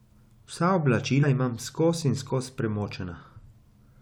Vsa oblačila imam skoz in skoz premočena.